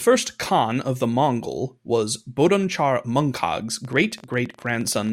first Khan of the Mongol was Bodonchar Munkhag's great-great-grandson